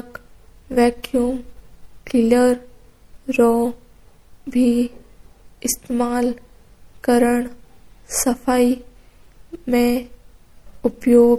सफाई मा vacuum cleaner रो बे सफाई मा काम मा लवा